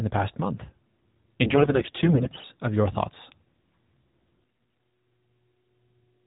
in the past month? Enjoy the next two minutes of Your Thoughts.